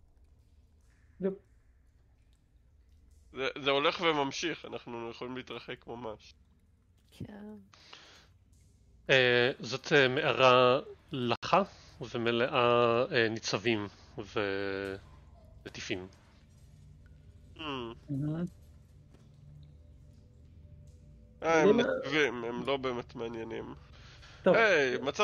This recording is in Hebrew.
זה, הולך וממשיך, אנחנו יכולים להתרחק ממש. כן. אה, זאת אה, מערה לחה ומלאה אה, ניצבים ונטיפים. Mm. הם נקבים, הם לא באמת מעניינים. טוב. היי, מצאתי